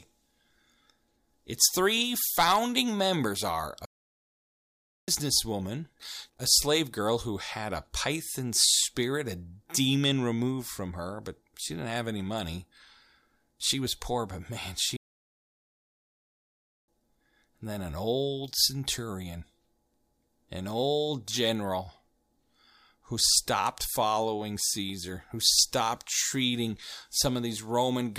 its three founding members are a businesswoman, a slave girl who had a python spirit, a demon removed from her, but she didn't have any money. She was poor, but man, she And then an old centurion, an old general who stopped following Caesar, who stopped treating some of these Roman